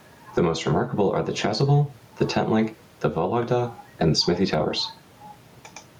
The most remarkable are the Chasuble, the Tent-like, the Vologda, and the Smithy towers.